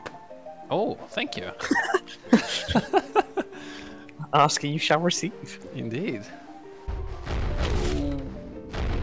Oh, thank you. Ask and you shall receive. Indeed.